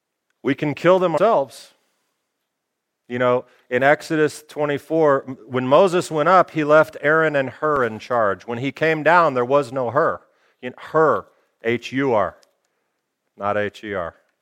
We can kill them ourselves. You know, in Exodus 24, when Moses went up, he left Aaron and Hur in charge. When he came down, there was no Hur. Hur, H U R, not H E R.